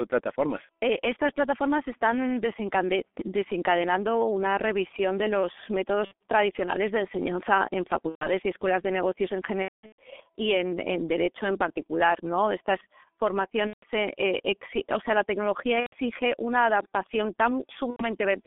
de plataformas. Eh, estas plataformas están desencadenando una revisión de los métodos tradicionales de enseñanza en facultades y escuelas de negocios en general y en, derecho en particular. ¿no? Estas formaciones, eh, eh, o sea, la tecnología exige una adaptación tan sumamente